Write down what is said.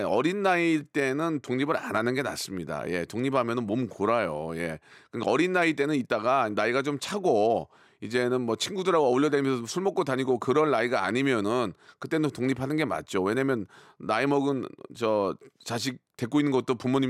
어린 나이 때는 독립을 안 하는 게 낫습니다. 예, 독립하면몸 골아요. 예, 그러니까 어린 나이 때는 있다가 나이가 좀 차고 이제는 뭐 친구들하고 어울려 다니면서 술 먹고 다니고 그럴 나이가 아니면은 그때는 독립하는 게 맞죠. 왜냐면 나이 먹은 저 자식 데리고 있는 것도 부모님도